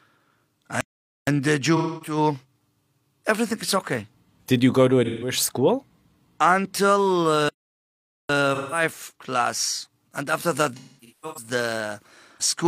and uh, Jewish too. Everything is okay. Did you go to a school? Until uh, five class. And after that, they closed the school